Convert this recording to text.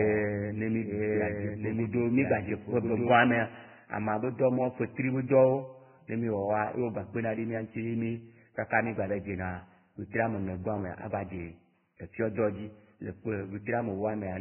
wɔwɔa, ne mì ɖu ƒea dze ƒe godo, mì gba dze ƒe evegɔ̃a mea, ama be dɔ mɔwo, fetri be dɔwo ne mì wɔwoa, ye wo gba kpena ɖe mìa ŋti ye mì kaka mì gba va yi dzena wetri amenegɔ̃a me agbadze efiɔ dɔ dzi, le ƒe wetri amewoa mea